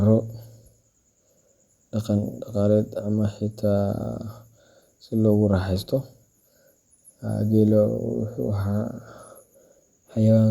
dhaqan-dhaqaaleed ama xitaa si loogu raaxeysto. Geelu wuxuu ahaa xayawaanka